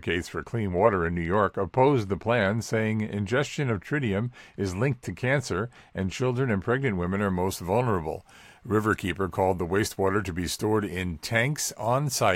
advocates for clean water in New York, opposed the plan, saying ingestion of tritium is linked to cancer and children and pregnant women are most vulnerable. Riverkeeper called the wastewater to be stored in tanks on site